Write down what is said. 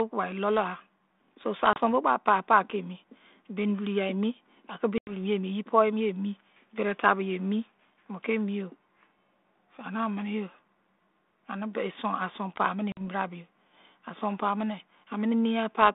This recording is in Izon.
kpo ba eloliya owasun bo kpo pa pa kai emi beni beri yai emi aki beni beri miye emi yibomiye emi yitabu ye emi ani aminiyo ani be ason mi bai emibramini yo. Ason pai mine amine nein ason pai